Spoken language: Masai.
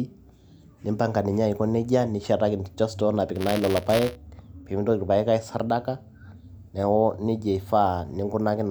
impanga ako neija nishetaki store napik ilpaek peyie meitoki ilpaek ai sardaka. Neaku neija iefaa peyie inkunaki